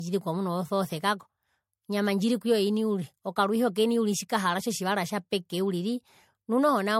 ndjizikwa munozosoose kako. onyama ndjiri kuyoini uri. okaruihi okeni tjikahara tjotjivara tjapeke uriri nu noho nao